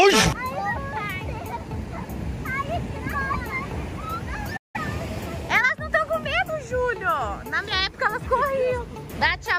nojo! Elas não estão com medo, Júlio. Na minha época elas corriam. Dá tchau